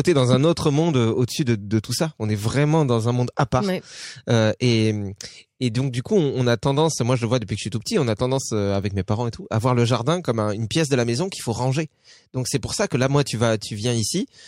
dans un autre monde au-dessus de, tout ça. On est vraiment dans un monde à part. et et donc, du coup, on, a tendance, moi je le vois depuis que je suis tout petit, on a tendance, euh, avec mes parents et tout, à voir le jardin comme une pièce de la maison qu'il faut ranger. Donc, c'est pour ça que là, moi, tu, vas, tu viens ici,